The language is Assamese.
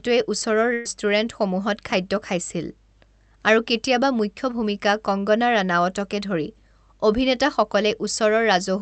ওচৰৰ ৰেষ্টুৰেণ্টসমূহত খাদ্য খাইছিল, আৰু কেতিয়াবা মুখ্য ভূমিকা কংগনা ৰানাৱটকে ধৰি অভিনেতাসকলে ওচৰৰ ৰাজহুৱা